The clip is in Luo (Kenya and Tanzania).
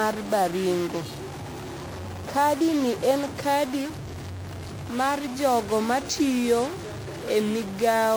mar Baringo. Kadini en kadi mar jogo matiyo emigao